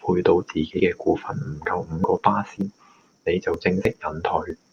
配到自己既股份唔夠五個巴仙，你就正式引退